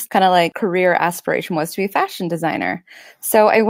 kind of like career aspiration was to be a fashion designer. So I